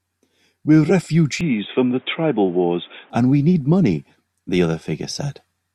"We're refugees from the tribal wars, and we need money," the other figure said.